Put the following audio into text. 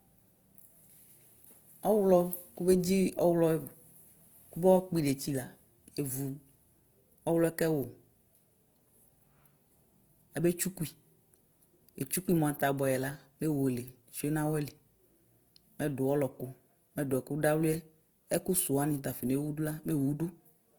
Ɔwlɔ kʋ ʋbedzi ɔwlɔ kʋbɔ kpidetsi la ʋvʋ, ɔwlɔɛ kɛwʋ, ɛbe tsʋkui mʋtɛ abʋɛyɛ la mɛ eweletsue nawɛli mɛdʋ ɔlɔkʋ mɛdʋ ɛkʋdawliɛ ɛkʋ wani ta afɔnewʋla mɛ ewʋdʋ